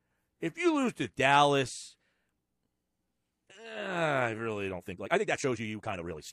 If you lose to Dallas, eh, I really don't think like I think that shows you you kind of really